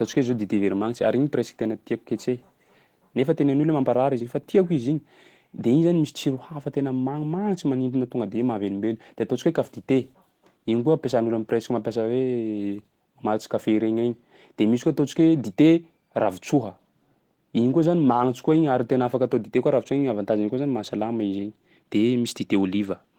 ataontsika hoe zao dite veromagnitsy ary igny presque tena tiako ketseha nefa tenenin'olo hoe mamparary izy iny efa tiako izy igny. De igny zany misy tsiro hafa tena magnimagnitsy, manintona tonga de mahavelombelo. De ataontsika hoe kafy dite, iny koa ampiasan'olo presque mampiasa hoe matry kafe regny agny. De misy koa ataontsika hoe dite ravin-tsoha, iny koa zany magnitsy koa igny ary tena afaka atao dite koa ravin-tsoha igny, avantagen'igny koa zany mahasalama izy iny, de misy dite ôliva,